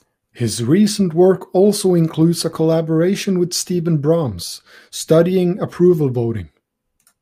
His recent work also includes a collaboration with Steven Brams studying approval voting.